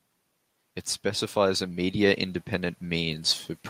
It specifies a media-independent means for